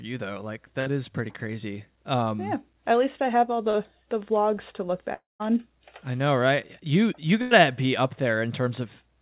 you though. Like that is pretty crazy. Um Yeah. At least I have all the the vlogs to look back on. I know, right? You you got to be up there in terms of